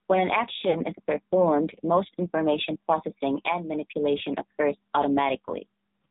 When an action is performed, most information processing and manipulation occurs automatically.